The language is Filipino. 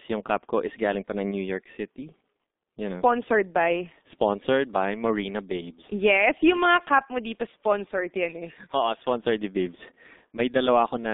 yung cap ko is galing pa ng New York City. You know. Sponsored by? Sponsored by Marina Babes. Yes, yung mga cap mo dito sponsored yan eh. Oo, sponsored ni Babes. May dalawa ako na